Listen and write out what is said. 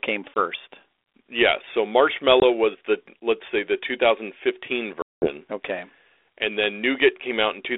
came first. Yeah, so Marshmallow was the let's say the 2015 version. Okay. And then Nougat came out in